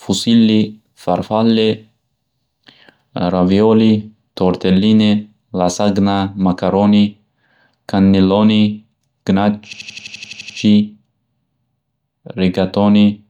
fusilli, farfalle, raviyo'li, to'rteline, lasagna, makaroni, kannilo'ni, gnatchi, rigatoni,